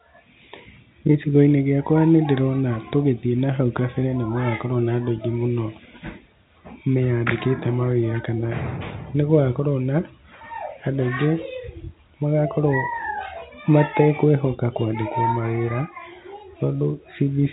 Nĩ gĩcigo-inĩ gĩakwa nĩ ndĩrona tũgĩthiĩ na hau kabere nĩ gũgakorwo na andũ aingĩ mũno meyandĩkĩte mawĩra na nĩ gũgakorwo na andũ aingĩ matekwĩhũka kwandĩkwo mawĩra, tondũ CBC